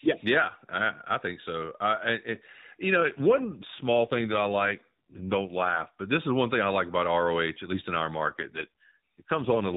Yeah, yeah, I, I think so. you know, one small thing that I like and don't laugh, but this is one thing I like about ROH, at least in our market, that it comes on at